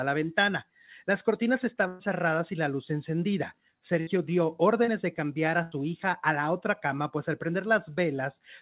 a la ventana. Las cortinas estaban cerradas y la luz encendida. Sergio dio órdenes de cambiar a su hija a la otra cama, pues al prender las velas,